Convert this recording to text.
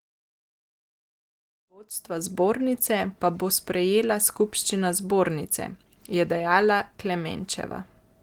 o morebitni zamenjavi vodstva zbornice pa bo sprejela skupščina zbornice, je dejala Klemenčeva.